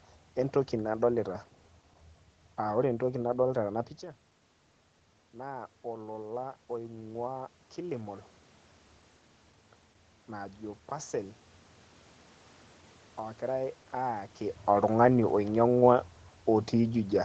entoki nadolita, aa ore entoki nadolita nanu tena picha, naa olola oing'uaa kilimall, ojo parcel, ogirae aayaki oltungani oinyang'ua otii juja.